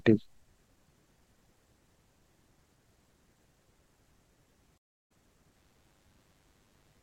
ठीक